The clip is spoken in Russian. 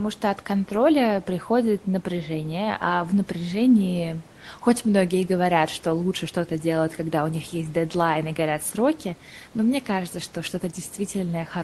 что от контроля приходит напряжение, а в напряжении, хоть многие говорят, что лучше что-то делать, когда у них есть дедлайн и горят сроки, но мне кажется, что что-то действительно